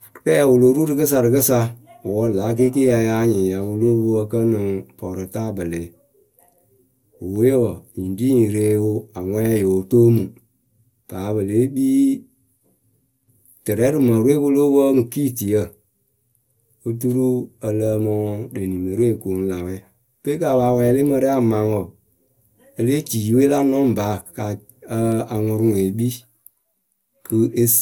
Rɛɛwǝ wɨ lo ru rɨkɨsa rɨkɨsa, ŋ wɨ wǝ́ lǎ kɩɩkɩ ya yáa nyɩŋ ya pɨ lóo pwo ǝkǝnɨŋ pɔrɨtabɨlɨɩ.,Ŋ wɨ we wɔɔ, nyi ŋ ri nyi re wɨ, aŋwɛɛ yoo toomu. Paa pɨ lée kpii tɨrɛ rɨ mǝrɨ we pɨ lóo pwo ŋ kiitiyǝ Oturu ǝ lǝǝmɨ lë nimeroo koonu lä wɛ, pe kɨ a pa wɛɛlɩ mɨ rɛ a maŋ wɔɔ. e lée ci yɨwe la nɔŋbaa kɨ a ǝǝ a ŋʊrʊ ŋwɨ e kpii Kɨ esi